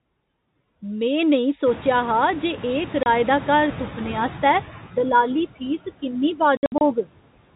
में नेईं सोचेआ हा जे एह् कराए दा घर तुप्पने आस्तै दलाली फीस किन्नी वाजब होग!